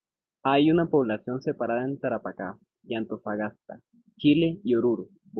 Hay una población separada en Tarapacá y Antofagasta, Chile y Oruro,